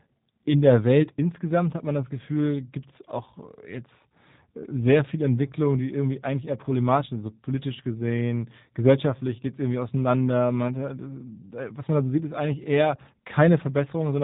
in der Welt insgesamt hat man das Gefühl, gibt es auch jetzt sehr viele Entwicklungen, die irgendwie eigentlich eher problematisch sind, so politisch gesehen, gesellschaftlich geht es irgendwie auseinander. Man, äh, äh, was man da so sieht, ist eigentlich eher keine Verbesserung, sondern